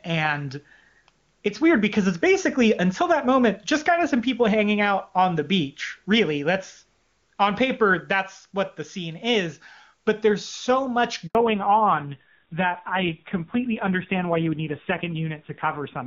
and it's weird because it's basically until that moment just kind of some people hanging out on the beach. Really, let's on paper, that's what the scene is. But there's so much going on that I completely understand why you would need a second unit to cover some